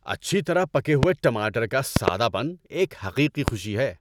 اچھی طرح پکے ہوئے ٹماٹر کا سادہ پن ایک حقیقی خوشی ہے۔